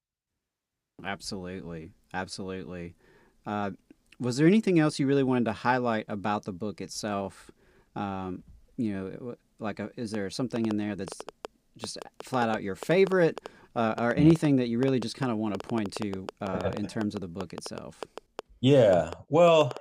absolutely absolutely uh, was there anything else you really wanted to highlight about the book itself um, you know like a, is there something in there that's just flat out your favorite uh, or anything that you really just kind of want to point to uh, in terms of the book itself yeah well